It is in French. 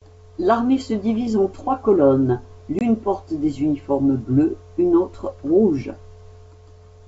L'armée se divise en trois colonnes, l'une porte des uniformes bleus, une autre rouges.